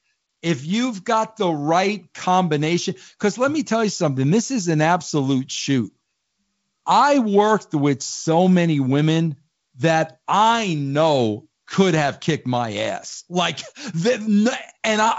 If you've got the right combination, because let me tell you something, this is an absolute shoot. I worked with so many women that I know could have kicked my ass. Like, the, and I,